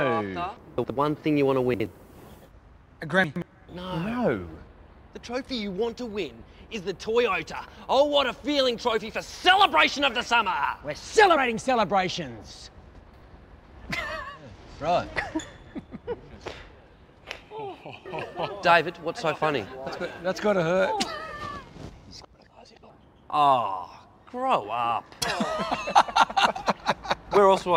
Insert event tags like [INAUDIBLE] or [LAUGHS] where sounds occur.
no. The one thing you want to win? A Grammy. No. No. The trophy you want to win is the Toyota. Oh, what a feeling trophy for celebration of the summer. We're celebrating celebrations. [LAUGHS] right. [LAUGHS] David, what's so funny? That's got, that's got to hurt. Oh, grow up. [LAUGHS] Where else was